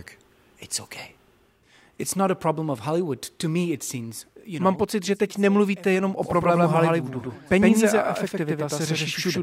work, it's okay. It's not a problem of Hollywood. To me it seems you Mám pocit, že teď nemluvíte jenom o problému Hollywoodu. Peníze a efektivita se řeší všude.